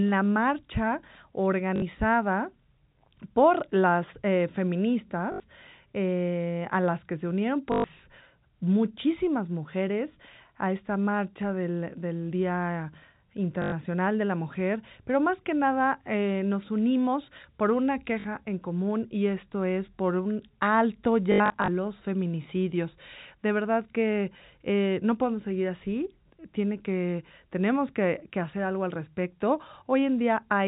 en la marcha organizada por las eh, feministas a las que se unieron pues muchísimas mujeres a esta marcha del, Día Internacional de la Mujer, pero más que nada eh, nos unimos por una queja en común y esto es por un alto ya a los feminicidios. De verdad que eh, no podemos seguir así. Tiene que, tenemos que, que hacer algo al respecto. Hoy en día hay